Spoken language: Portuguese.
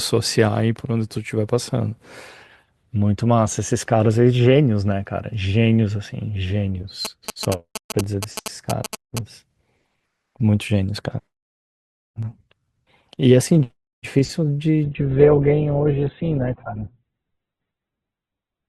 associar aí por onde tu estiver passando. Muito massa. Esses caras aí, gênios, né, cara? Gênios, assim, gênios. Só pra dizer desses caras. Muito gênios, cara. E, assim, difícil de, de ver alguém hoje assim, né, cara?